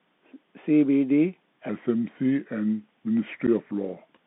C B D S M C and ministry of law